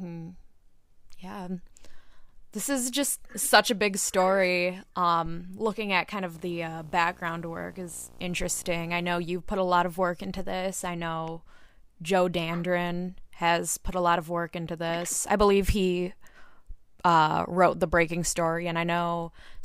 mm-hmm. yeah this is just such a big story. Um, looking at kind of the uh, background work is interesting. I know you've put a lot of work into this. I know Joe Dandrin has put a lot of work into this. I believe he uh, wrote the breaking story, and I know